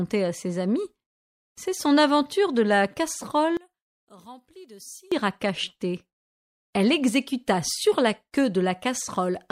à ses amis, c'est son aventure de la casserole remplie de cire à cacheter. Elle exécuta sur la queue de la casserole